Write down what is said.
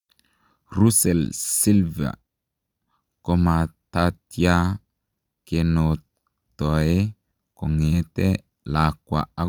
Rusell silva komatatyaa kenoktoe kongetee lakwa